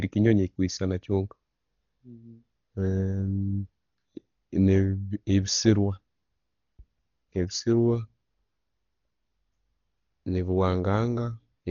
kinyonji ekisana kyonka, ne'bisirwa, ne'bisirwa, ne'biwanganga,